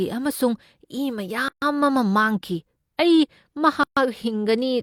ꯑꯃꯁꯨꯡ ꯏ ꯃꯌꯥꯝ ꯑꯃ ꯃꯥꯡꯈꯤ꯫ ꯑꯩ ꯃꯍꯥꯛ ꯍꯤꯡꯒꯅꯤ